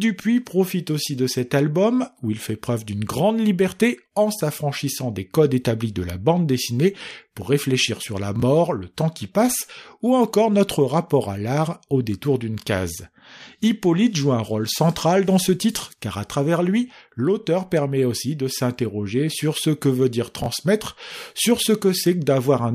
Dupuis profite aussi de cet album, où il fait preuve d'une grande liberté en s'affranchissant des codes établis de la bande dessinée pour réfléchir sur la mort, le temps qui passe, ou encore notre rapport à l'art au détour d'une case. Hippolyte joue un rôle central dans ce titre, car à travers lui, l'auteur permet aussi de s'interroger sur ce que veut dire transmettre, sur ce que c'est que d'avoir un